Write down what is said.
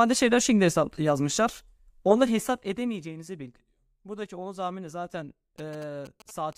şeyler şeklinde hesap yazmışlar. onu hesap edemeyeceğinizi bildiriyor. Buradaki onu zamini zaten e, saate